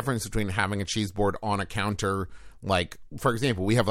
difference between having a cheese board on a counter like for example we have like